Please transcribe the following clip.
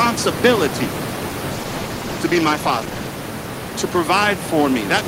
responsibility to be my father to provide for me. That